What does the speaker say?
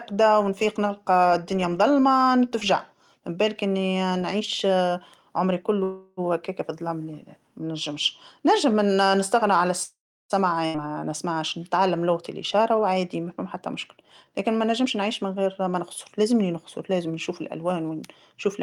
راقده ونفيق نلقى الدنيا مظلمه نتفجع، ما بالك أني نعيش عمري كلو هكاكا فالظلام، ما نجمش، نجم نستغنى عن السمع عادي ما نسمعش، نتعلم لغة الإشاره وعادي، ما ثما حتى مشكل، لكن ما نجمش نعيش من غير ما نخزر، لازمني نخزر، لازم، نشوف الألوان ون- نشوف